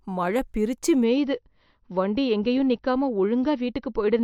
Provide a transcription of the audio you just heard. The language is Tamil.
மழை பிரிச்சு மேயுது. வண்டி எங்கேயும் நிக்காம ஒழுங்கா வீட்டுக்குப் போயிடணுமே!